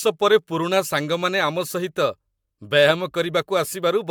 ପରେ ପୁରୁଣା ସାଙ୍ଗମାନେ ଆମ ସହିତ ବ୍ୟାୟାମ କରିବାକୁ ଆସିବାରୁ